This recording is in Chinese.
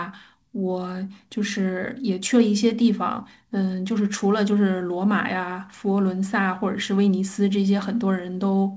我就是也去了一些地方，嗯，就是除了就是罗马呀、佛罗伦萨或者是威尼斯这些很多人都